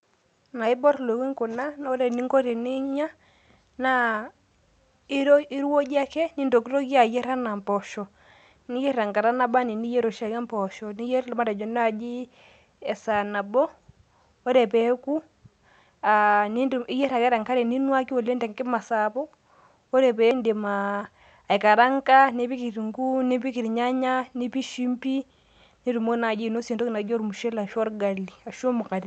naiborr ilukuny kuna naa ore eninko teninyia naa irowuajie ake nintokitokie ayierr enaa mpooshok niyierr tenkata naba enaa eniyierr oshiake impoosho niyierr matejo naaji esaa nabo ore peeku aa iyierr ake tenkare ninuaki oleng tenkima sapuk ore piindim aikaraanga nipik kitunguu nipik irnyanya nipik shimbi nitumoki naaji ainosie entoki naijo ormushele ashu orgali ashu imukateni.